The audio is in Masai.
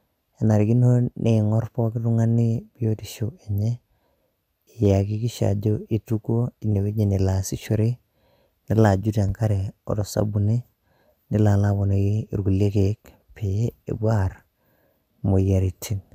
enarikino niing'orr pooki tung'ani biotisho enye iakikisha ajo itukuo ine weji nelo aasishore nelo ajut te nkare wo sabuni nelo alo aponiki irkulie keek pee epuo är moyiaritin.